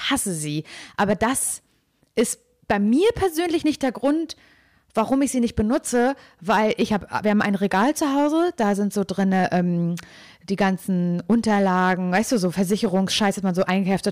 hasse sie. Aber das ist bei mir persönlich nicht der Grund, warum ich sie nicht benutze, weil ich habe, wir haben ein Regal zu Hause, da sind so drin ähm, die ganzen Unterlagen, weißt du, so Versicherungsscheiß, das man so eingeheftet